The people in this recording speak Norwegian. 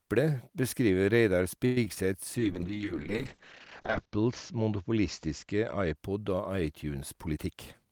eple" beskriver Reidar Spigseth Apples monopolistiske iPod- og iTunes-politikk.